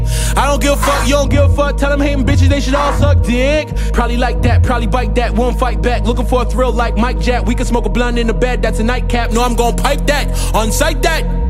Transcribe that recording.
I don't give a fuck, you don't give a fuck. Tell them hating bitches they should all suck dick. Probably like that, probably bite that, won't fight back. Looking for a thrill like Mike Jack. We can smoke a blunt in the bed, that's a nightcap. No, I'm gon' pipe that, unsight that.